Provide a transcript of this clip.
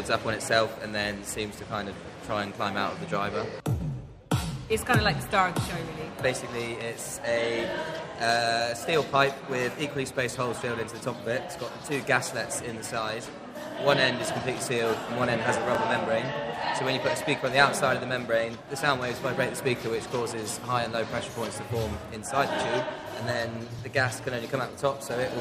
up on itself and then seems to kind of try and climb out of the driver it's kind of like the star of the show, really. Basically, it's a uh, steel pipe with equally spaced holes drilled into the top of it. It's got two gaslets in the side. One end is completely sealed, and one end has a rubber membrane. So when you put a speaker on the outside of the membrane, the sound waves vibrate the speaker, which causes high and low pressure points to form inside the tube. And then the gas can only come out the top, so it will